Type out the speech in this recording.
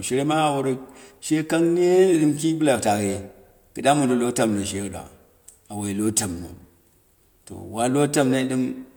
shima awor, shekang nenni ɗɨm ki bɨla kaye, kɨda modo lotamno she kwa, a wai to tamno, to wa lo tam noi ɗɨm,